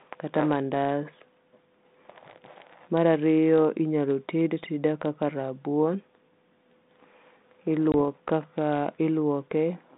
kata mandas. Mar ariyo inyalo tede ateda kaka rabuon. Iluoke.